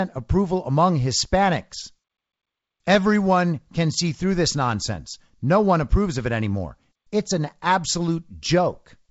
approval among Hispanics. Everyone can see through this nonsense. No one approves of it anymore. It's an absolute joke.